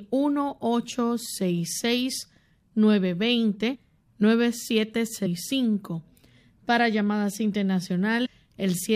1866-920-9765. Para llamadas internacionales el